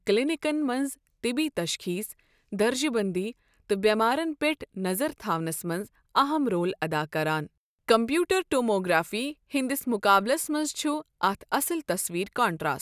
کِلنِکَن مَنٛز طِبی تَشخیٖص، درجہٕ بَندی تہٕ بؠماریَن پؠٹھ نَظر تھاونَس مَنٛز اہم رول ادا کرن کَمپیوٹِڑ ٹوموگرٛافی ہٕندِس مُقابلَس مَنٛز چھُ اَتھ اَصٕل تَصویر کَنٹراسٹ۔